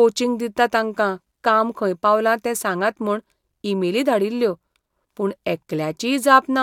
coaching दिता तांकां काम खंय पावलां तें सांगात म्हूण इमेली धाडिल्ल्यो, पूण एकल्याचीय जाप ना